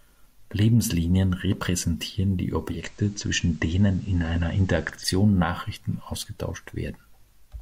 Lebenslinien repräsentieren die Objekte, zwischen denen in einer Interaktion Nachrichten ausgetauscht werden.